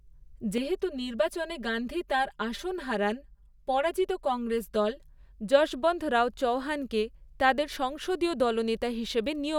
যেহেতু নির্বাচনে গান্ধী তাঁর আসন হারান, পরাজিত কংগ্রেস দল যশবন্তরাও চৌহানকে তাদের সংসদীয় দলনেতা হিসাবে নিয়োগ